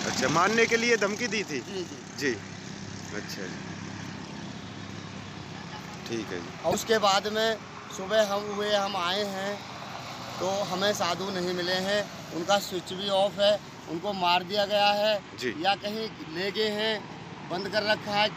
अच्छा मारने के लिए धमकी दी थी जी जी जी अच्छा ठीक है और उसके बाद में सुबह हम हुए हम आए हैं तो हमें साधु नहीं मिले हैं उनका स्विच भी ऑफ है उनको मार दिया गया है या कहीं ले गए हैं बंद कर रखा है